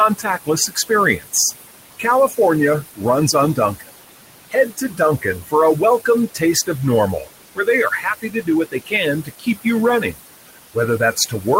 contactless experience. California runs on Dunkin'. Head to Dunkin' for a welcome taste of normal where they are happy to do what they can to keep you running, whether that's to work,